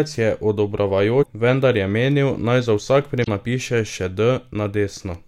je odobravajoče vendar je menil, naj za vsak napiše še D na desno.